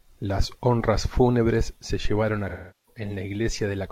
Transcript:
Las honras fúnebres se llevaron a en la Iglesia de la